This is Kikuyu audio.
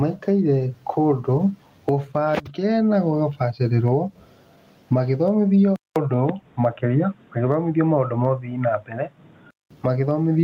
maikaire kũndũ gũbange na gĩgabacĩrĩrwo magĩthomithio ũndũ makĩria , magĩthomithio maũndũ ma ĩthii nambere, magĩthomithio